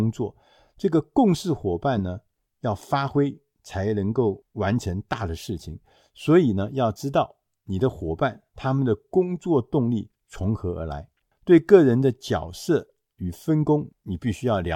作。这个共事伙伴呢，要发挥才能够完成大的事情。所以呢，要知道你的伙伴他们的工作动力从何而来，对个人的角色与分工，你必须要了